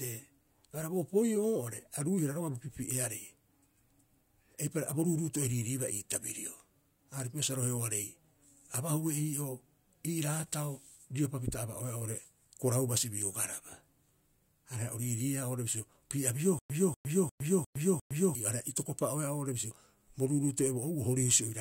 Eipaareha bo opo'oo oo'ore aruihara bo pipi'earei, eipare a bo ruuruuto'e riiriibaa ii tabirio. Ha a aripuia sa roheoarei abahue ii'oo ii raatao riopa pita aba'oeaa oo'ore korau basi biogaraba. Areha o riiriia oo'ore bisio, opii'a biogaa ii'oo, areha itokopa'oeaa oo'ore bisio bo ruuruuto'e bo ou'oo hori husi oiraarei